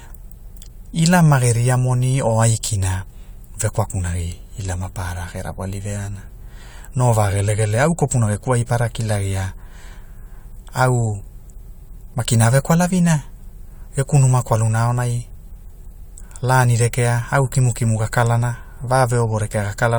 ila mageria moni o aikina, vekwakunagi, ila maparara ge rawali veana, no va gelegele au kopuna geku ai para kilagia au, makina ave kwalavina, geku numa kwaluna aonai, lani rekea au kimukimu ga kalana, va veovora rekea ga kalana